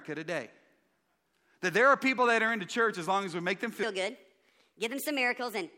today. That there are people that are into church as long as we make them feel good, give them some miracles, and,